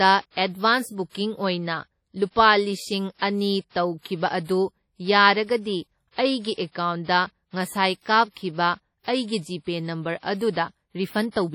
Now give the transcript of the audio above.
advance booking ꯑꯣꯏꯅ ꯂꯨꯄꯥ ꯂꯤꯁꯤꯡ ꯑꯅꯤ ꯇꯧꯈꯤꯕ ꯑꯗꯨ ꯌꯥꯔꯒꯗꯤ ꯑꯩꯒꯤ ꯑꯦꯀꯥꯎꯟꯗ ꯉꯁꯥꯏ ꯀꯥꯞꯈꯤꯕ ꯑꯩꯒꯤ ꯖꯤꯄꯦ ꯅꯝꯕꯔ ꯑꯗꯨꯗ ꯔꯤꯐꯟ